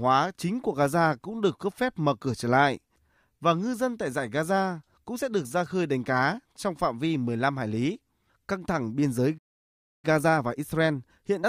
hóa chính của Gaza cũng được cấp phép mở cửa trở lại và ngư dân tại giải Gaza cũng sẽ được ra khơi đánh cá trong phạm vi 15 hải lý. Căng thẳng biên giới Gaza và Israel hiện đã